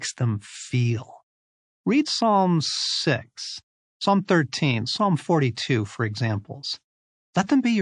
them feel. Read Psalm 6, Psalm 13, Psalm 42 for examples. Let them be your